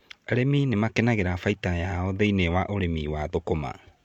Arĩmi nĩ makenagĩra baita yao thĩiniĩ wa ũrĩmi wa thũkũma.